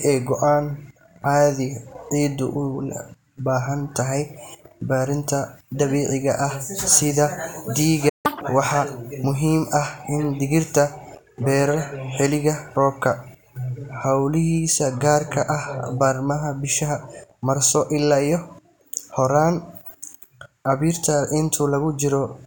ay u ogaadaan hadii ciiddu u baahan tahay bacriminta dabiiciga ah sida digada xoolaha. Waxaa muhiim ah in digirta la beero xilliga roobka bilowgiisa, gaar ahaan bartamaha bisha Maarso ilaa horraanta Abriil. Inta lagu jiro